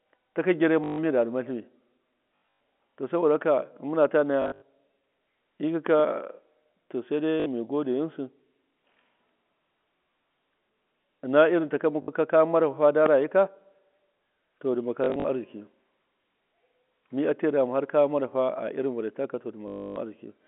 ta gyarya ma mida rɨma tliwi, to saboda haka mɨn mɨna ta naya ɗikaka to sedai mi gode ghɨnsɨ.ɨna irin taka mukuka ka marahu fada rayika to dɨma karamin arzikiyu mi atɨrama har kamarafa a- irin vare ta kaka dɨ arzikiyu